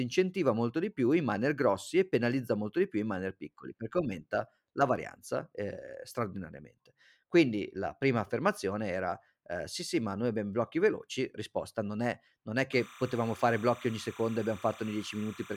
incentiva molto di più i miner grossi e penalizza molto di più i miner piccoli perché aumenta la varianza eh, straordinariamente. Quindi la prima affermazione era eh, sì sì ma noi abbiamo blocchi veloci, risposta non è, non è che potevamo fare blocchi ogni secondo e abbiamo fatto nei 10 minuti perché